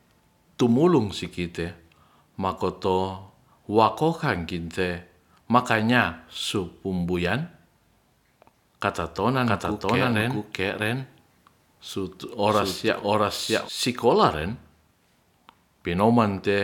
tumulung si kite makoto wakohan kite makanya sup umbuyan katatonan ku keren sutu oras sia sikolah ren pinoman te